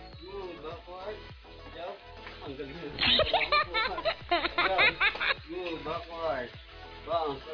Good. Backward. Jump. Ang galing yun. Jump. Good. Backward. Bounce. Lagi